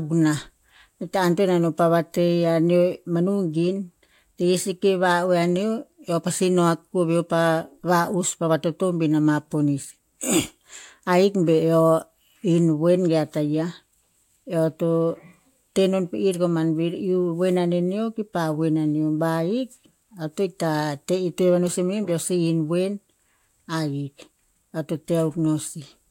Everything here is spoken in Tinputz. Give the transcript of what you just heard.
gunah, eo to ita ante a no pa vateh aneo manu gin, eteie seke va'oeh aneo, eo pasi no akuk koveo pa va'us pa vatotobin ama ponis. Ahik beo hin woen ge a taia, eo to tenon pe ir koman bi ir iuh woen ananeo kipa woen aneo. Ba hik eo to ikta teh itoe va no sih beo si hin woen, ahik eo to teh akuk no si.